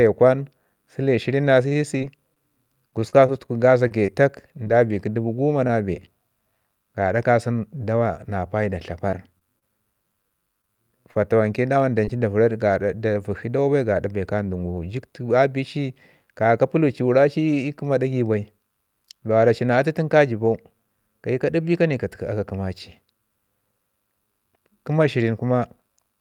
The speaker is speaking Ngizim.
vaɗ, sule shirin na sisi gususku kasau gaza gətak da bi kə dubu goma na bee gada kasən dawa na paida tlaparr. Fatawanke daman dancu da vəra da vəkshi dawa bai gaɗau bee ka dən gu. Jiktu a bi ci kaya ka puluti wara ci ii kəma ɗagai bai bee wara ci na atu tunu ka jibau kayi kan ka təki aka kəma ci. Kə ma shirin kuma